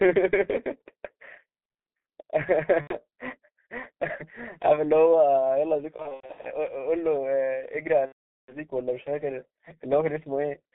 عارف اللي هو يلا يا زيكو ع- قول له آه، اجري على زيكو ولا مش فاكر اللي هو كان اسمه ايه